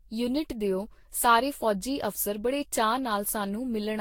unit ਦਿਓ ਸਾਰੇ ਫੌਜੀ ਅਫਸਰ ਬੜੇ ਚਾਅ ਨਾਲ ਸਾਨੂੰ ਮਿਲਣ